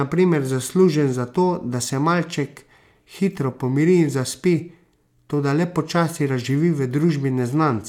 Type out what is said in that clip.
na primer zaslužen za to, da se malček hitro pomiri in zaspi, toda le počasi razživi v družbi neznancev.